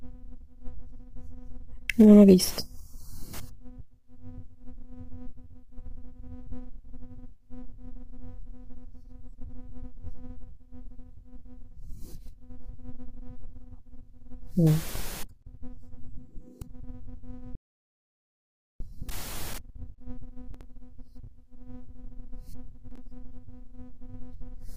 Non ho visto. Mm.